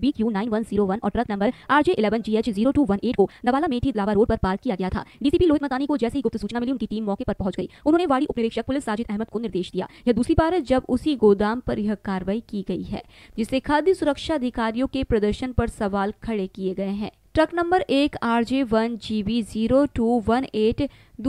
B Q nine one zero one और truck number R J eleven G H zero two one eight को दवाला मेठी दलावा road पर park किया गया था डीसीपी लोहित मतानी को जैसे ही गुप्त सूचना मिली उनकी टीम मौके पर पहुंच गई उन्होंने वाड़ी उपनिरीक्षक पुलिस साजिद अहमद को निर्देश दिया यह दूसरी बार है जब उसी गोदाम पर यह कार्रवाई की गई है जिसे खाद्य सुरक्षा अधिकारियों के प्रदर्शन पर सवाल खड़े किए गए हैं ट्रक नंबर एक R J one G B zero two one eight